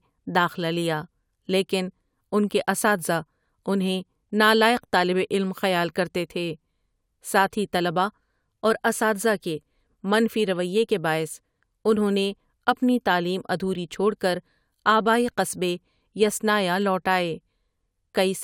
داخلہ لیا لیکن اُن کے اساتذہ انہیں نالائق طالب علم خیال کرتے تھے ساتھی طلٍبا اور اساتذہ کے منفی رویے کے باعث انہوں نے اپنی تعلیم ادھوری چھوڑ کر آبائی قصبے یسنایا لوٹ آئے کئی